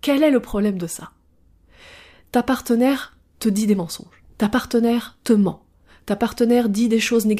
quel est le problème de ça Ta partenaire te dit des mensonges, ta partenaire te ment, ta partenaire dit des choses